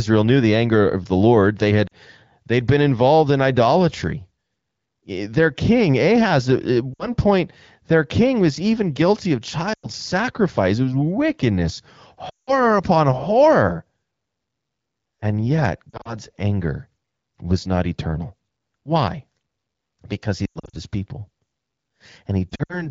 Israel knew the anger of the Lord. They had they'd been involved in idolatry. Their king, Ahaz, at one point, their king was even guilty of child sacrifice. It was wickedness, horror upon horror. And yet, God's anger was not eternal. Why? Because he loved his people. And he turned